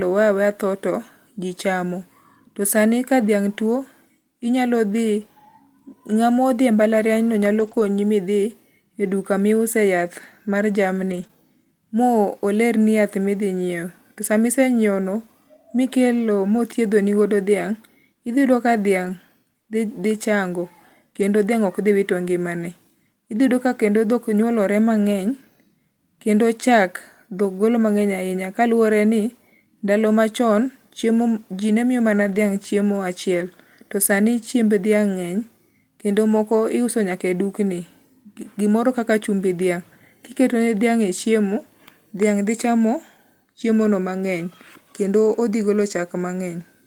we aweya tho to ji chamo. To sani ka dhiang' tuo inyalo dhi ng'amo dhi mbalariany no nyalo konyi midhi e duka miuse yath mar jamni molerni yath midhi nyiew. To samisenyiewno no mikelo mothiedho nigodo dhiang' idhi yudo ka dhiang' dhi chango kendo dhiang' ok dhi wito ngimane. Idhi yudo ka kendo dhok nyuolore mang'eny kendo chak dhok golo mang'eny ahinya kaluwore ni ndalo machon chiemo ji ne miyo mana dhiang' chiemo achiel. To sani chiemb dhiang' ng'eny. Kendo moko iuso nyaka e dukni. Gimoro kaka chumbi dhiang' kiketo ne dhiang' e chiemo, dhiang' dhi chamo chiemo no mang'eny kendo odhi golo chak mang'eny.